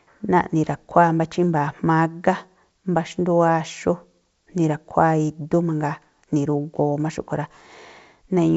náa̱ꞌ ni̱ra̱khuáá mbá chímba̱a̱ jmágá, mbá xndúú áxú, ni̱ra̱khuáá idú mangaa, ni̱rugoo má xúꞌkhui̱ rá. Ne̱ñu̱u̱,